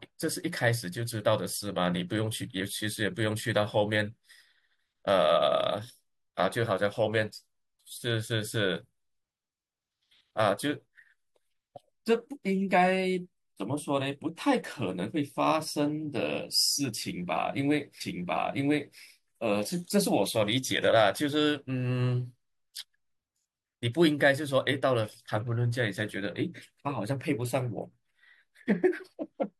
这是一开始就知道的事嘛，你不用去，也其实也不用去到后面，呃，啊，就好像后面是是是啊，就这不应该怎么说呢？不太可能会发生的事情吧？因为，呃，这这是我所理解的啦。就是，嗯，你不应该是说，诶，到了谈婚论嫁，你才觉得，诶，他好像配不上我，